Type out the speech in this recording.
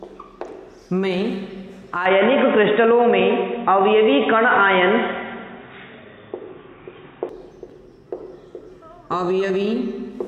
में आयनिक क्रिस्टलों में अवयवी कण आयन अवयवी